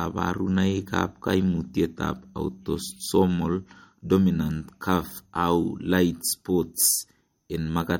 koburonoikab koimutietab Autosomal dominant caf au lait spots en